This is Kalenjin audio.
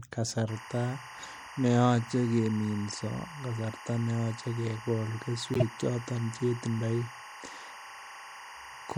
kasarta ne yoche keminso kasarta neyoche kegol keswek choton Che tindoi ko